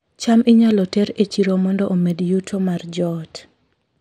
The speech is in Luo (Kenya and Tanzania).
cham inyalo ter e chiro mondo omed yuto mar joot